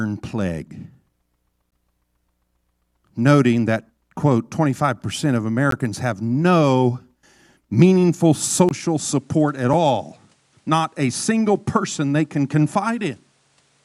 plague, noting that, quote, 25% of Americans have no meaningful social support at all, not a single person they can confide in